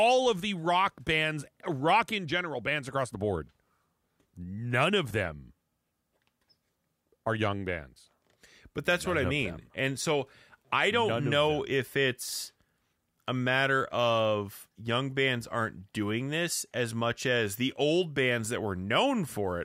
All of the rock bands, rock in general, bands across the board, none of them are young bands. But that's none what I mean. And so I don't none know if it's a matter of young bands aren't doing this as much as the old bands that were known for it